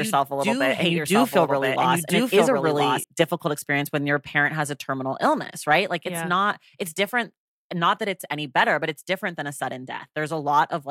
you do hate yourself a little bit and you do feel really lost. And it is a really difficult experience when your parent has a terminal illness, right? Like it's yeah. not, it's different not that it's any better, but it's different than a sudden death. There's a lot of